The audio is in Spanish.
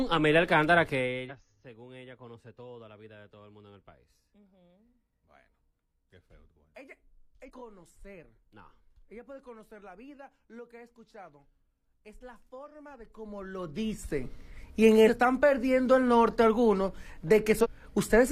Amelia Alcántara, que ella, según ella, conoce toda la vida de todo el mundo en el país. Bueno, qué feo Ella, conocer. No. Ella puede conocer la vida, lo que ha escuchado. Es la forma de cómo lo dice y en el están perdiendo el norte algunos de que Ustedes